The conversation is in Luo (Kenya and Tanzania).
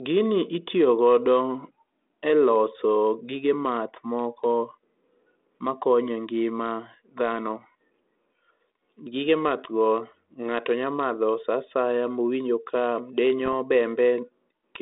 Gini itiyo godo eloso gige math moko makonyo engima dhano. Gige mathgo, ng'ato nyalo madho e sa asaya mowinjo ka midenyo